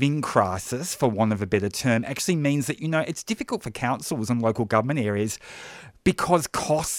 living crisis, for want of a better term, actually means that, you know, it's difficult for councils and local government areas because costs